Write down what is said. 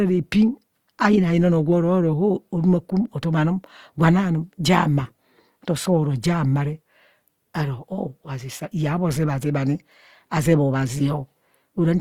rapiin ayineyina onoo gwo rọ ro orumakwum, otumanum, gwananum jiama. Nto soo ro jiama re aro o obhazi sam iye habho zebazab ani a zeb obhazi ora